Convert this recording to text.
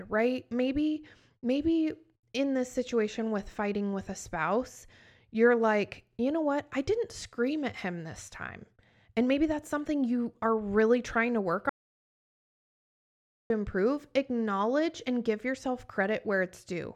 right? Maybe, maybe in this situation with fighting with a spouse, you're like, you know what? I didn't scream at him this time. And maybe that's something you are really trying to work improve. Acknowledge and give yourself credit where it's due,